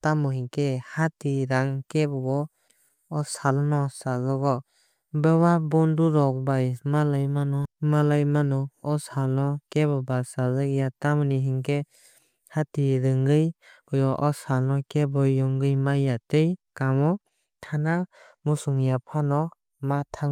tamo hinkhe hati raang kebobo o salo no chajakgo. Bewab bandhu rok bai malai mano malai mano. O sal no keboba chajakya tamoni hinkhe hati rwgwui o sal no kebo yogwui maiya tei kaam o thana muchung ya funo ma thango